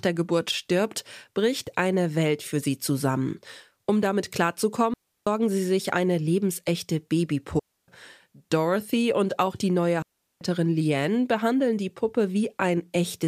der Geburt stirbt, bricht eine Welt für sie zusammen. Um damit klarzukommen, besorgen sie sich eine lebensechte Babypuppe. Dorothy und auch die neue Haushälterin Liane behandeln die Puppe wie ein echtes